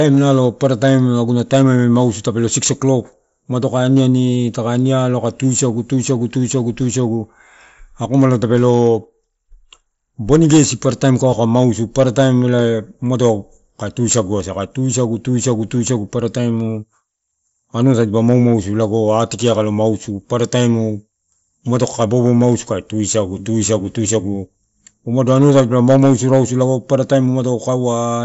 taim nalo, parataim agunataim namini mausu tepolo six o'clock, umado takae aniani, takae anialoa kae tusagu, tusagu, tusagu, tusagu akomala tepelo, boni gesi paparataim kaeua ka masiu parataim ela umado kae tusagu asa kae tusagu, tusagu, tusagu, tusagu parataim auna tadipa mau mausu lago atikiai kalo mausu parataim umado kaeka bobo mausu kae tusagu, tusagu, tusagu umado anua tadipa maumausu rausu lago kaeua